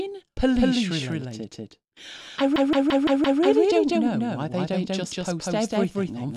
police related. I really don't know why they don't just post everything on